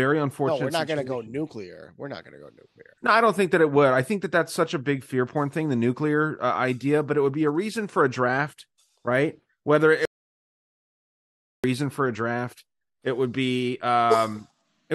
very unfortunate. No, we're not going to go nuclear. We're not going to go nuclear. No, I don't think that it would. I think that that's such a big fear porn thing, the nuclear uh, idea. But it would be a reason for a draft, right? Whether it reason for a draft. It would be, um, it